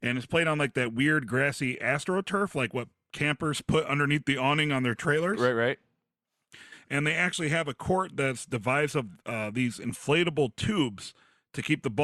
and it's played on like that weird grassy astroturf, like what campers put underneath the awning on their trailers. Right, right. And they actually have a court that's devised of uh, these inflatable tubes to keep the